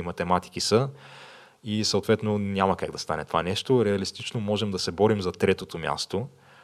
математики са и съответно няма как да стане това нещо. Реалистично можем да се борим за третото място